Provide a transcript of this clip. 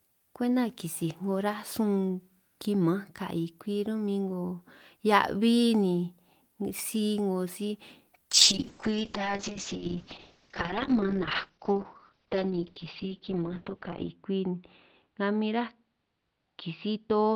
Kwenta kisij 'ngo rasun kimanj ka'i kwi ro'min 'ngo hia'aj 'bí ni sij 'ngo si chi' kwi ta sisi kará man nakoj, ta ni kisij kiman toj ka'ij kwi na min ráj kisij toj